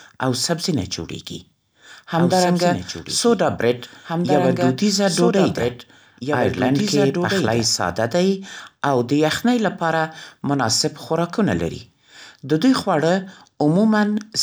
او سبزي نه جوړېږي. همدارنګه «سودا برید» یوه دودیزه ډوډۍ ده. آیرلینډ کې پخلی ساده دی او د یخنۍ لپاره مناسب خوراکونه لري. د دوی خواړه عموماً